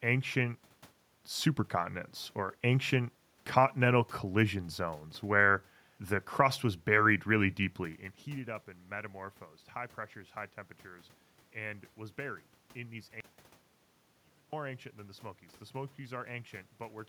ancient supercontinents or ancient continental collision zones where the crust was buried really deeply and heated up and metamorphosed, high pressures, high temperatures, and was buried in these more ancient than the Smokies. The Smokies are ancient, but we're